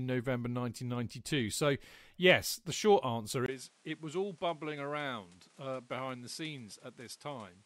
November 1992. So, yes, the short answer is it was all bubbling around uh, behind the scenes at this time.